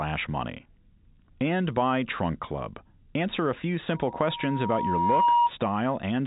And by Trunk Club. Answer a few simple questions about your look, style, and